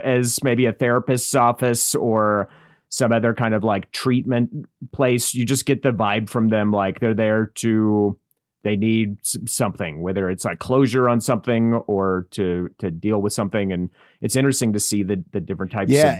as maybe a therapist's office or some other kind of like treatment place you just get the vibe from them like they're there to they need something whether it's like closure on something or to to deal with something and it's interesting to see the the different types yeah, of,